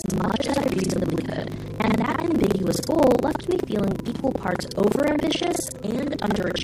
much as I reasonably could, and that ambiguous goal left me feeling equal parts overambitious and underachieving.